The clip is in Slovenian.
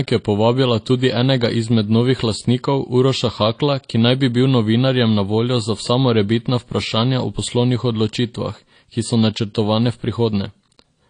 je povabila tudi enega izmed novih lastnikov, Uroša Hakla, ki naj bi bil novinarjem na voljo za vsa morebitna vprašanja o poslovnih odločitvah, ki so načrtovane v prihodnje.